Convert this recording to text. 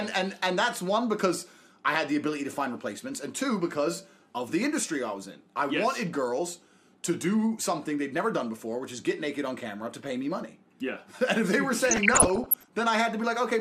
and and that's one because I had the ability to find replacements, and two, because of the industry I was in. I yes. wanted girls to do something they'd never done before, which is get naked on camera to pay me money. Yeah. and if they were saying no, then I had to be like, okay,